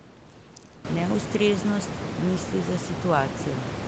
Neustreznost misli za situacijo.